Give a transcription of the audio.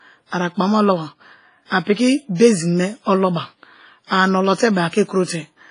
a akpame oloba a piki basin me oloba a ani olote-e a ke kuro te